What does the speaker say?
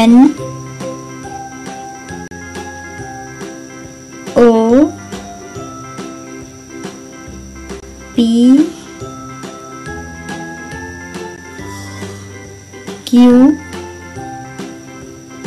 N O P Q